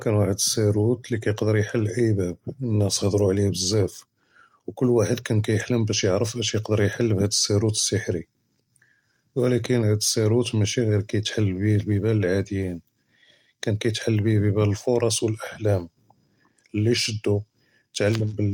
כאן ואחד אלסירוט אלי ייכול יחל איי בבב, אלנאס הדרו עליו בזאף, ו קול ואחד כאן כיחלם באש יערף איש ייכול יחל בהאד אלסירוט אלסהרי. ולקין האד אלסירוט מאשי גור כיתחל בהא בד’יבאן אלעאדיין, כאן כיתחל בהא ד’יבאן אלפורס ואלאחלאם, ליל שודו יתעלמו בילי